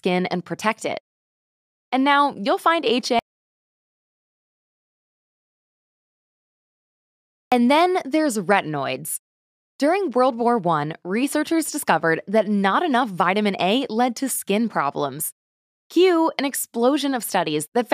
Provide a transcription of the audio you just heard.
skin and protect it. And now you'll find HA And then there's retinoids, during World War I, researchers discovered that not enough vitamin A led to skin problems. Cue an explosion of studies that